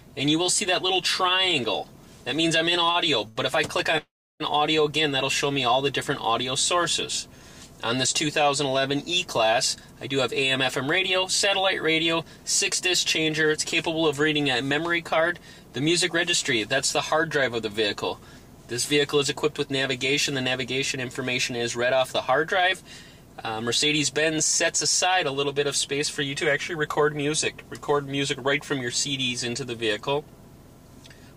and you will see that little triangle that means I'm in audio, but if I click on audio again, that'll show me all the different audio sources. On this 2011 E-Class, I do have AM FM radio, satellite radio, 6 disc changer, it's capable of reading a memory card, the music registry, that's the hard drive of the vehicle. This vehicle is equipped with navigation, the navigation information is read off the hard drive. Uh, Mercedes-Benz sets aside a little bit of space for you to actually record music, record music right from your CDs into the vehicle. We can